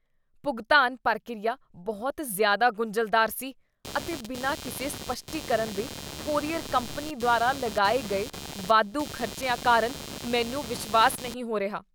ਭੁਗਤਾਨ ਪ੍ਰਕਿਰਿਆ ਬਹੁਤ ਜ਼ਿਆਦਾ ਗੁੰਝਲਦਾਰ ਸੀ, ਅਤੇ ਬਿਨਾਂ ਕਿਸੇ ਸਪੱਸ਼ਟੀਕਰਨ ਦੇ ਕੋਰੀਅਰ ਕੰਪਨੀ ਦੁਆਰਾ ਲਗਾਏ ਗਏ ਵਾਧੂ ਖ਼ਰਚਿਆਂ ਕਾਰਨ ਮੈਨੂੰ ਵਿਸ਼ਵਾਸ ਨਹੀਂ ਹੋ ਰਿਹਾ।